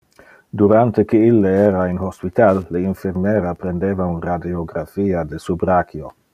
Durante que ille era in hospital, le infirmera prendeva un radiographia de su brachio.